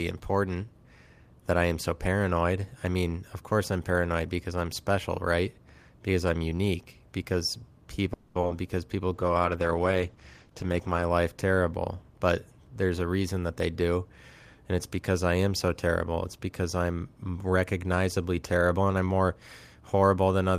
important that I am so paranoid. I mean, of course I'm paranoid because I'm special, right? Because I'm unique, because people, because people go out of their way to make my life terrible. But there's a reason that they do. And it's because I am so terrible. It's because I'm recognizably terrible and I'm more horrible than other